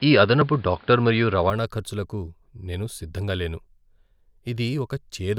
ఈ అదనపు డాక్టర్ మరియు రవాణా ఖర్చులకు నేను సిద్ధంగా లేను, ఇది ఒక చేదు